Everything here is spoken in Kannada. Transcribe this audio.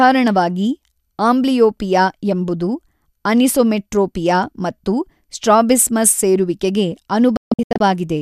ಸಾಧಾರಣವಾಗಿ, ಆಂಬ್ಲಿಯೋಪಿಯಾ ಎಂಬುದು ಅನಿಸೊಮೆಟ್ರೋಪಿಯಾ ಮತ್ತು ಸ್ಟ್ರಾಬಿಸ್ಮಸ್ ಸೇರುವಿಕೆಗೆ ಅನುಬಂಧಿತವಾಗಿದೆ.